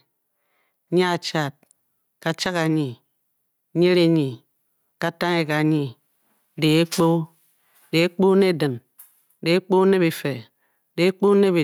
nyachat, kachat kanyii, nyinyi nyii, katange kanyii diikpu, diikpu ne di diikpu ne byifee, diikpu ne